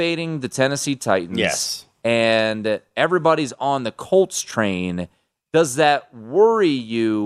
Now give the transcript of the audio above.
fading the Tennessee Titans, yes. and everybody's on the Colts train does that worry you